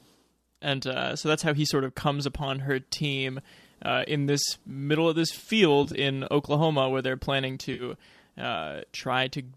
and uh, so that's how he sort of comes upon her team uh, in this middle of this field in Oklahoma where they're planning to uh, try to